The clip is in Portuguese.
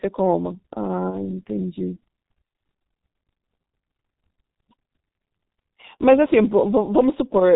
você coma. Ah, entendi. Mas assim, v- v- vamos supor,